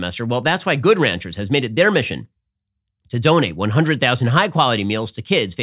semester. Well, that's why Good Ranchers has made it their mission to donate 100,000 high quality meals to kids